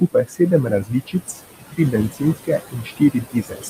skupaj sedem različic, tri bencinske in štiri dizelske.